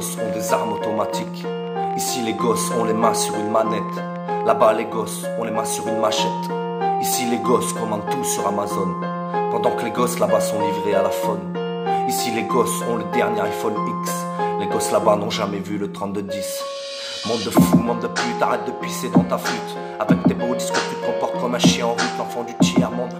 ont des armes automatiques. Ici les gosses ont les mains sur une manette. Là-bas les gosses ont les mains sur une machette. Ici les gosses commandent tout sur Amazon. Pendant que les gosses là-bas sont livrés à la faune. Ici les gosses ont le dernier iPhone X. Les gosses là-bas n'ont jamais vu le 32-10 Monde de fou, monde de pute, arrête de pisser dans ta flûte. Avec tes beaux discours, tu te comportes comme un chien en route. L'enfant du tiers-monde